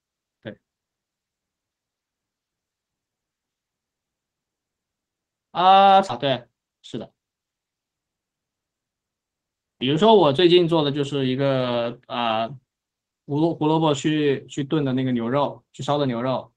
对啊，差对，是的。比如说我最近做的就是一个呃胡萝胡萝卜去去炖的那个牛肉，去烧的牛肉。